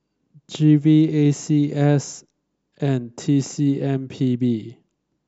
G V A C S and T C M P B